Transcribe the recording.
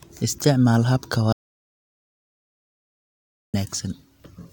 Isticmaal habka wanaagsan.